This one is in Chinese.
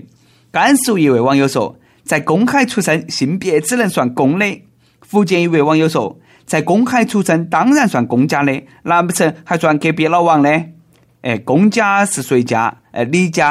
甘肃一位网友说，在公海出生，性别只能算公的。福建一位网友说，在公海出生，当然算公家的，难不成还算隔壁老王的？哎，公家是谁家？哎，你家、